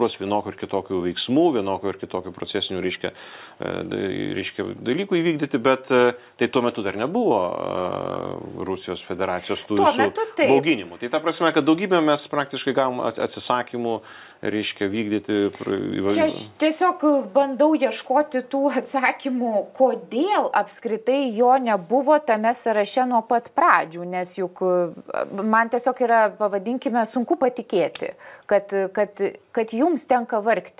vienokių ir kitokių veiksmų, vienokių ir kitokių procesinių, reiškia, reiškia dalykų įvykdyti, bet tai tuo metu dar nebuvo Rusijos federacijos tų visų bauginimų. Tai ta prasme, kad daugybę mes praktiškai gavom atsisakymų, reiškia, vykdyti įvairių. Čia aš tiesiog bandau ieškoti tų atsakymų, kodėl apskritai tikrai jo nebuvo tame sąraše nuo pat pradžių, nes juk e, man tiesiog yra, pavadinkime, sunku patikėti, kad, kad, kad jums tenka vargti